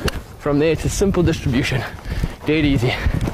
From there, it's a simple distribution, dead easy.